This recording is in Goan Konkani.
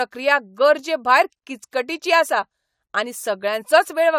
प्रक्रिया गरजेभायर किचकटीची आसा आनी सगळ्यांचोच वेळ